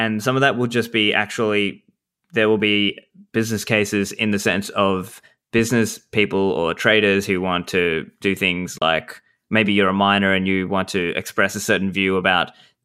and some of that will just be actually there will be business cases in the sense of business people or traders who want to do things like maybe you're a miner and you want to express a certain view about